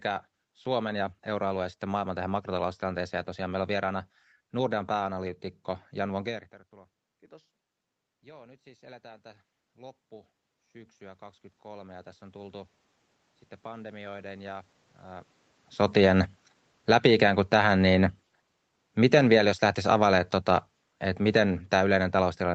Suomen ja euroalueen sitten maailman tähän makrotaloustilanteeseen. Ja tosiaan meillä on vieraana Nordean pääanalyytikko Jan von Geer. Tervetuloa. Kiitos. Joo, nyt siis eletään tämä loppu syksyä 2023 ja tässä on tultu sitten pandemioiden ja ä, sotien läpi ikään kuin tähän, niin – Miten vielä, jos lähtisi availemaan, tota, että miten tämä yleinen taloustilanne tällä